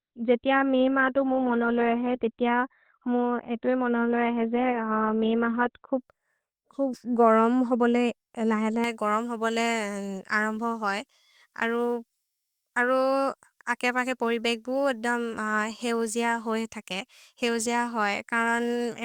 जेतिय मेइ महतु मु मनलो अहे, तेतिय मु एतो ए मनलो अहे जे मेइ महत् खुब् गरम् होबोले लहे लहे, गरम् होबोले अरम्बो होइ। अरो अके पके पोरिबेकु अद्दम् हेउजेअ होइ थके। हेउजेअ होइ करन्